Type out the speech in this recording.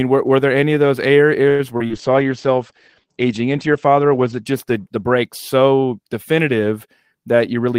were, were there any of those areas where you saw yourself aging into your father, or was it just the, the break so definitive that you really